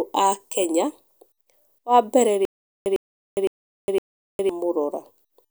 a Kenya, wa mbere ũramũrora